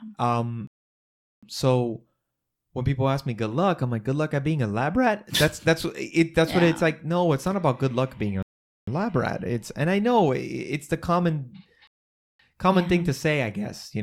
um so when people ask me good luck i'm like good luck at being a lab rat that's that's it that's yeah. what it's like no it's not about good luck being a lab rat it's and i know it's the common common yeah. thing to say i guess you